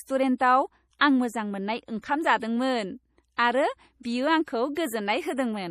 रेस्टुरेन्टाव आं मोजां मोननाय ओंखाम जादोंमोन, आरो बियो आंखौ गोजोन्नाय होदोंमोन।